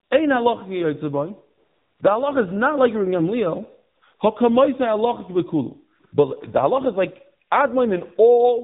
ein halacha ki The halacha is not like Rabbi Gamliel. Hakamoisa halacha ki But the halacha is like Adman in all